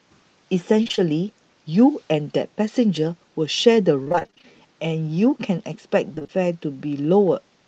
essentially you and that passenger will share the ride and you can expect the fare to be lower